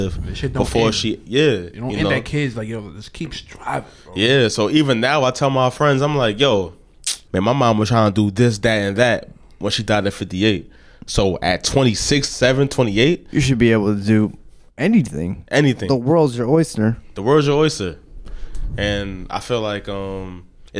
before end. she yeah you don't you end know? that kids like yo just keep striving bro. yeah so even now i tell my friends i'm like yo man my mom was trying to do this that and that when she died at 58 so at 26, 7, 28, You should be able to do anything. anything. The world's your oyster. the world's your oyster and i feel like um it's